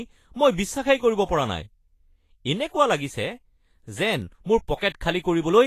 মই বিশ্বাসেই কৰিব পৰা নাই! এনেকুৱা লাগিছে যেন মোৰ পকেট খালী কৰিবলৈ